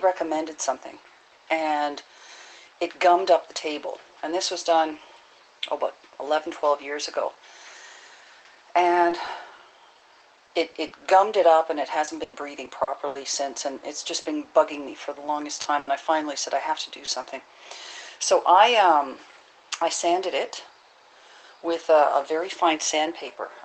recommended something and it gummed up the table. And this was done, oh, about 11, 12 years ago. And it, it gummed it up and it hasn't been breathing properly since. And it's just been bugging me for the longest time. And I finally said I have to do something. So I um, I sanded it with a, a very fine sandpaper.